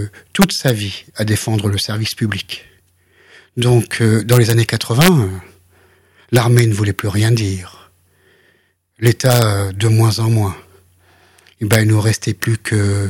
toute sa vie à défendre le service public. Donc, euh, dans les années 80, l'armée ne voulait plus rien dire. L'État, de moins en moins. Et eh ben, il nous restait plus que,